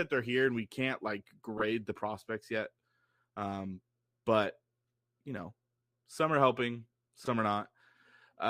that they're here and we can't like grade the prospects yet. Um, but you know, some are helping, some are not.